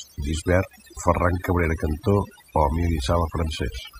Gisbert, Ferran Cabrera Cantó o Emili Sala Francés.